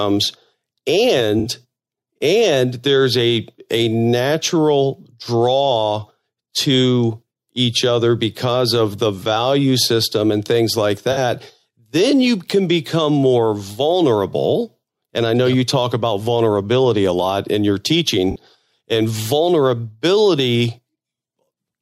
and and there's a a natural draw to each other because of the value system and things like that then you can become more vulnerable and i know you talk about vulnerability a lot in your teaching and vulnerability